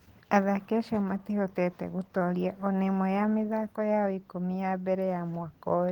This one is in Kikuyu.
Athaki acio ethĩ matihotete gũtooria o na ĩmwe ya mĩthako yao ikũmi ya mbere ya mwaka ũyũ.